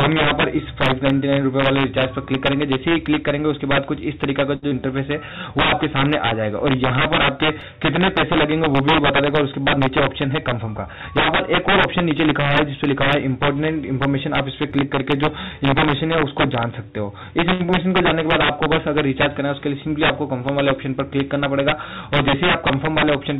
हम यहाँ पर इस फाइव नाइन्टी वाले रिचार्ज पर क्लिक करेंगे करेंगे जैसे ही क्लिक करेंगे उसके बाद कुछ इस तरीका का जो इंटरफेस है वो आपके सामने आ जाएगा और यहाँ पर आपके कितने पैसे लगेंगे वो भी ये बता देगा और उसके बाद नीचे ऑप्शन है कंफर्म का यहाँ पर एक और ऑप्शन नीचे लिखा हुआ है जिस पर लिखा हुआ है इंपॉर्टेंट इंफॉर्मेशन आप इस पर क्लिक करके जो इंफॉर्मेशन है उसको जान सकते हो इस इंफॉर्मेशन को जानने के बाद आपको बस अगर रिचार्ज करना है उसके लिए सिंपली आपको कंफर्म वाले ऑप्शन पर क्लिक करना पड़ेगा और जैसे ही आप कंफर्म वाले ऑप्शन